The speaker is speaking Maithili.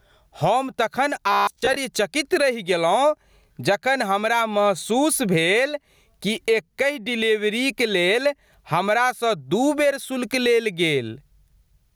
हम तखन आश्चर्यचकित रहि गेलहुँ जखन हमरा महसूस भेल कि एकहि डिलीवरीक लेल हमरासँ दुइ बेर शुल्क लेल गेल!